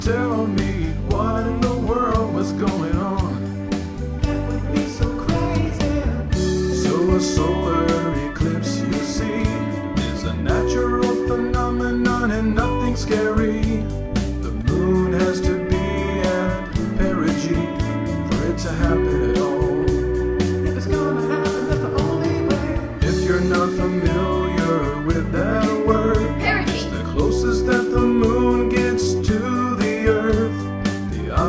tell me what in the world was going on. That would be so crazy. So a solar eclipse, you see, is a natural phenomenon and nothing scary. The moon has to be at perigee for it to happen. not familiar with that word. Perigee. It's the closest that the moon gets to the earth. The